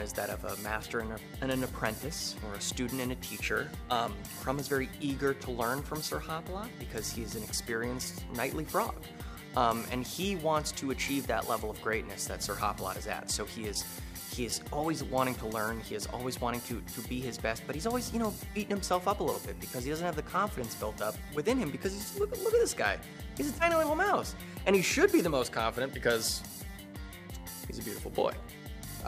is that of a master and, a, and an apprentice, or a student and a teacher. Um, Crumb is very eager to learn from Sir Hop-A-Lot because he is an experienced knightly frog. Um, and he wants to achieve that level of greatness that Sir Hop-A-Lot is at. So he is he is always wanting to learn, he is always wanting to, to be his best, but he's always, you know, beating himself up a little bit because he doesn't have the confidence built up within him because he's, look, look at this guy. He's a tiny little mouse. And he should be the most confident because He's a beautiful boy.